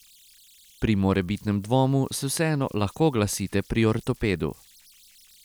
Pri morebitnem dvomu se vseeno lahko oglasite pri ortopedu.